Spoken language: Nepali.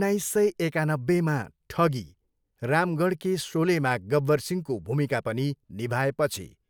उन्नाइस सय एकानब्बेमा ठगी, रामगढ के सोलेमा गब्बर सिंहको भूमिका पनि निभाएपछि